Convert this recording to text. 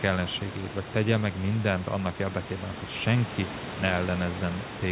ellenségeid, vagy tegyél meg mindent annak érdekében, hogy senki ne ellenezzen